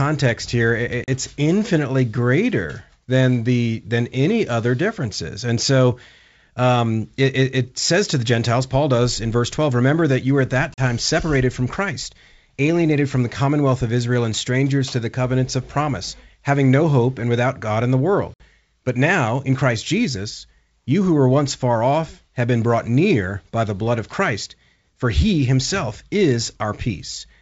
context here. It's infinitely greater than the than any other differences. And so um, it, it says to the Gentiles, Paul does in verse 12, remember that you were at that time separated from Christ, alienated from the commonwealth of Israel and strangers to the covenants of promise, having no hope and without God in the world. But now, in Christ Jesus, you who were once far off have been brought near by the blood of Christ. For he himself is our peace,